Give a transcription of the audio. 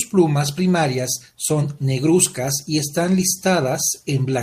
plumas primarias son negruzcas y están listadas en